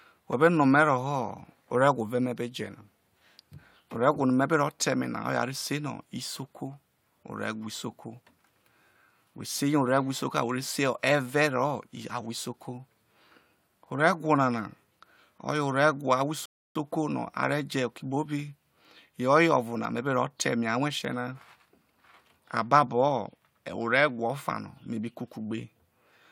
whe be no ome roho ore who ve me beje arewho nome be ro ta eme na oye a re se no isoko, orewho isoko whe se ri orewho isoko ha whe re sei evere ahwo isoko orewho nana oye orewho ahwo isoko no are je oke kpobi yo oye avona me be ro ta eme anwese na ababo orewho ofa no me bi kukugbeli,